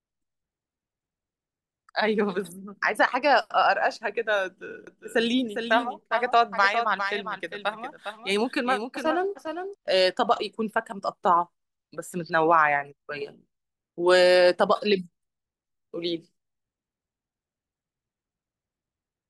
ايوه بالظبط عايزه حاجه ارقشها كده ت- تسليني فاهمه حاجه تقعد معايا مع الفيلم كده فاهمه يعني ممكن مثلا آه، طبق يكون فاكهه متقطعه بس متنوعه يعني شويه وطبق لب قولي لي